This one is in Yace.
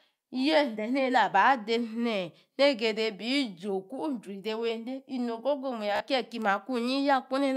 yen-de, ne na ba de ne gede be- joku binjwri dewende, inogogo omuya, kie ki makwinyi yakpo ne